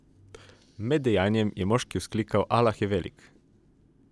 Med dejanjem je moški vzklikal Alah je velik.